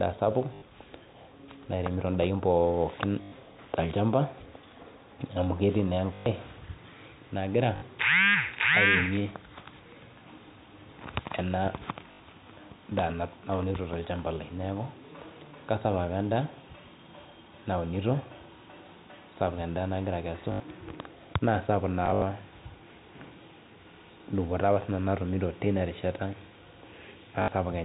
sapuk, nairemito indaikin pooki tolchamba amu ketii naa enkare nagira airemie ena daa naunito tolchamba lai neaku kaisapuk apa endaa naunito sapuk endaa nagira akesu naa sapuku naapa dupoto apa sinanu natumito tinarishata naa sapuk